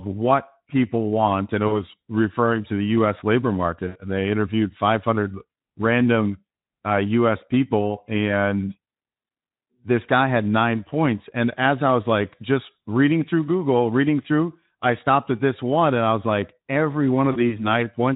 what people want, and it was referring to the U.S. labor market. And they interviewed 500 random uh, U.S. people, and this guy had nine points. And as I was like just reading through Google, reading through, I stopped at this one, and I was like, every one of nine points,